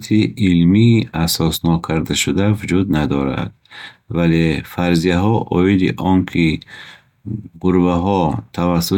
илмии асосноккардашуда вуҷуд надорад, вале фарзияҳо оиди он ки гурбаҳо тавассути